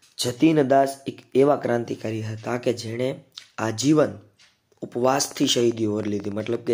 જતીન દાસ એક એવા ક્રાંતિકારી હતા કે જેણે આજીવન ઉપવાસથી શહીદી ઓર લીધી મતલબ